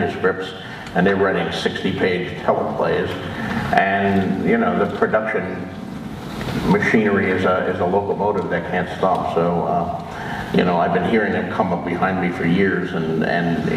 manuscripts, and they're writing 60-page teleplays. And, you know, the production machinery is a, is a locomotive that can't stop, so... Uh, you know, I've been hearing them come up behind me for years, and, and the,